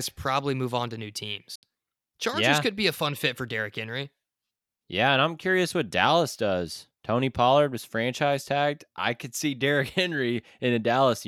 probably move on to new teams. Chargers yeah. could be a fun fit for Derrick Henry. Yeah, and I'm curious what Dallas does. Tony Pollard was franchise tagged. I could see Derrick Henry in a Dallas